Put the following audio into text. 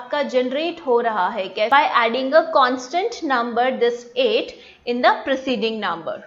आपका जनरेट हो रहा है कैसे by adding a constant number this eight in the preceding number